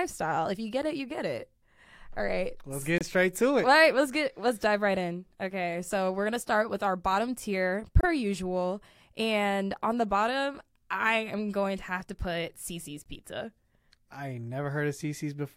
lifestyle. If you get it, you get it. All right. Let's get straight to it. All right, let's get let's dive right in. Okay. So, we're going to start with our bottom tier per usual, and on the bottom, I am going to have to put CiCi's Pizza. I never heard of CiCi's before.